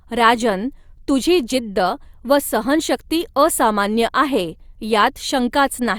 राजन्, तुझी जिद्द व सहनशक्ती असामान्य आहे यात शंकाच